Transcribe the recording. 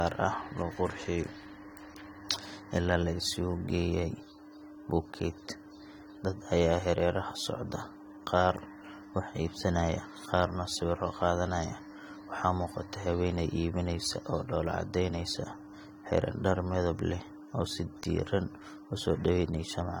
ah loo qurxiyey oo la isugu geeyey bouquet. Dad ayaa hareeraha socda, qaar wax iibsanaya, qaarna sawirro qaadanaya. Waxaa muuqata haweeney iibinaysa oo dhoolla-caddaynaysa, xiran dhar midab leh, oo si diirran u soo dhaweyneysa